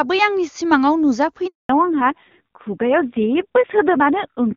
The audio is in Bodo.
आंनि सिमांआव नुजाफैनायाव आंहा खुगायाव जेबो सोदोबानो